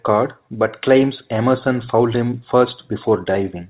card, but claims Emerson fouled him first before diving.